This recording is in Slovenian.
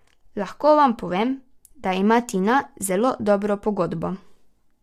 Lahko vam povem, da ima Tina zelo dobro pogodbo.